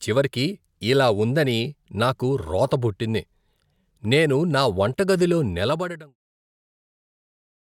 చివరికి ఇలా ఉందని నాకు రోత పుట్టింది. నేను నా వంటగదిలో నిలబడడం కూడా భరించలేని స్థితిలో ఉన్నాను.